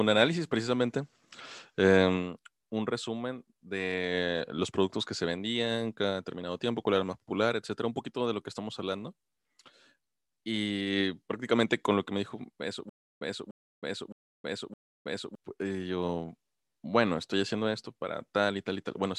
análisis precisamente, em, un resumen de los productos que se vendían cada determinado tiempo, cuál era más popular, etcétera, un poquito de lo que estamos hablando. Y prácticamente con lo que me dijo eso, Eh, yo, bueno, estoy haciendo esto para tal y tal y tal. Bueno,